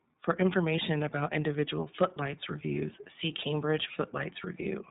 For information about individual Footlights revues, see Cambridge Footlights Revue.